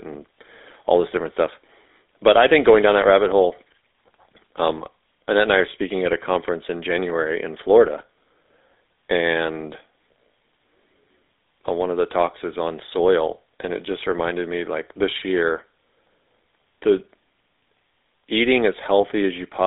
and all this different stuff. But I think going down that rabbit hole, um, Annette and I are speaking at a conference in January in Florida. And uh, one of the talks is on soil. And it just reminded me like this year, the eating as healthy as you